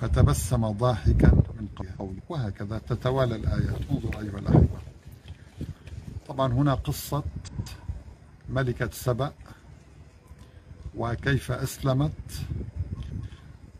فتبسم ضاحكا من قولها وهكذا تتوالى الآيات انظر أيها الأحبة طبعا هنا قصة ملكة سبأ وكيف أسلمت